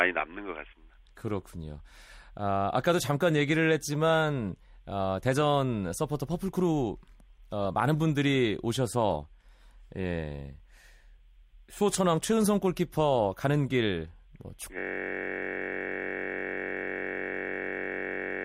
많이 남는 것 같습니다. 그렇군요. 아, 아까도 잠깐 얘기를 했지만 어, 대전 서포터 퍼플크루 어, 많은 분들이 오셔서 예, 수호천왕 최은성 골키퍼 가는 길뭐 축복도